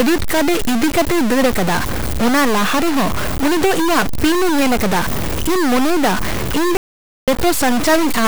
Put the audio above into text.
Credit card ᱤᱫᱤᱠᱟᱛᱮᱭ ᱫᱟᱹᱲ ᱟᱠᱟᱫᱟ ᱾ ᱚᱱᱟ ᱞᱟᱦᱟᱨᱮ ᱦᱚᱸ ᱩᱱᱤ ᱫᱚ ᱤᱧᱟᱜ ᱯᱤᱱᱼᱮ ᱧᱮᱞ ᱟᱠᱟᱫᱟ ᱾ ᱤᱧ ᱢᱚᱱᱮᱭᱮᱫᱟ ᱤᱧ ᱫᱚ ᱡᱚᱛᱚ ᱥᱟᱧᱪᱟᱣᱤᱧ